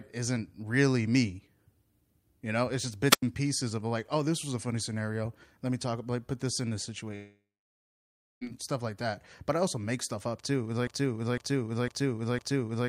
isn't really me. You know, it's just bits and pieces of like, oh, this was a funny scenario. Let me talk, like, put this in this situation, and stuff like that. But I also make stuff up too. It's like,